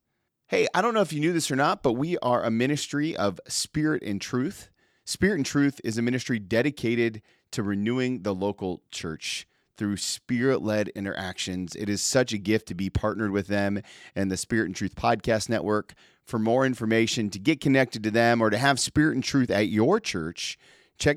Hey, I don't know if you knew this or not, but we are a ministry of spirit and truth. Spirit and Truth is a ministry dedicated to renewing the local church through spirit led interactions. It is such a gift to be partnered with them and the Spirit and Truth Podcast Network. For more information, to get connected to them, or to have Spirit and Truth at your church, check